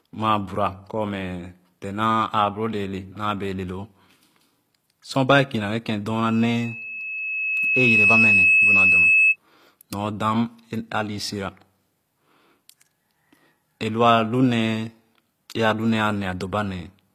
maa bura kormɛ te naa baloo leelee na bee le loo sor baye kìì nage kèm dorna nee eyereba mɛ ne bu na dum nor dam alì sìra eloo alu nee alu nee a nee a doba nee